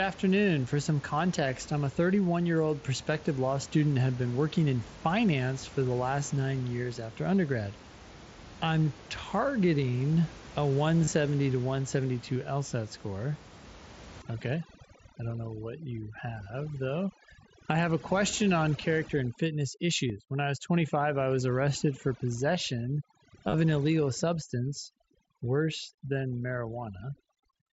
afternoon. For some context, I'm a 31 year old prospective law student and have been working in finance for the last nine years after undergrad. I'm targeting a 170 to 172 LSAT score. Okay. I don't know what you have though. I have a question on character and fitness issues. When I was 25, I was arrested for possession of an illegal substance worse than marijuana.